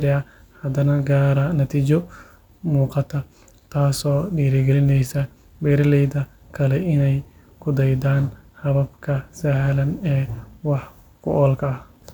ah hadana gaara natiijo muuqata taasoo dhiirigelinaysa beeraleyda kale inay ku daydaan hababka sahlan ee wax ku oolka ah.